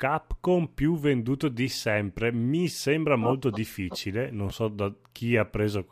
Capcom più venduto di sempre. Mi sembra molto oh. difficile, non so da chi ha preso